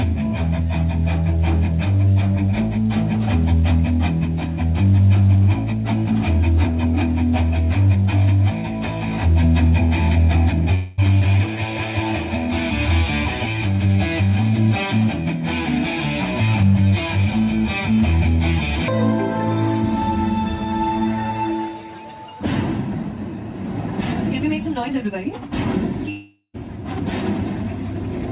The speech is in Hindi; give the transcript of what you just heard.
noise, everybody. Keep clapping.